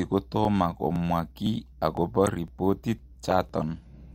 kotoma komwa kii akopa ripotit chaton